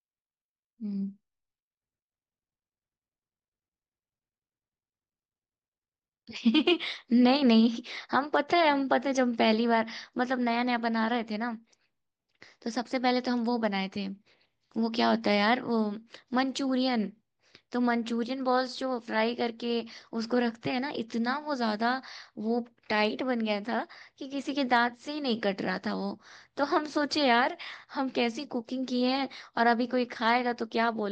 हम्म नहीं नहीं हम पता है हम पता है जब पहली बार मतलब नया नया बना रहे थे ना तो सबसे पहले तो हम वो बनाए थे वो क्या होता है यार वो मंचूरियन तो मंचूरियन बॉल्स जो फ्राई करके उसको रखते हैं ना इतना वो ज्यादा वो टाइट बन गया था कि किसी के दांत से ही नहीं कट रहा था वो तो हम सोचे यार हम कैसी कुकिंग की है और अभी कोई खाएगा तो क्या